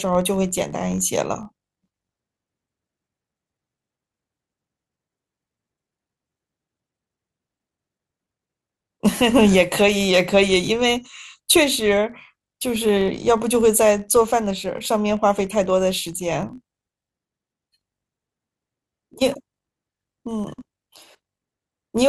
时候就会简单一些了。也可以，也可以，因为确实就是要不就会在做饭的事上面花费太多的时间。你，嗯，你有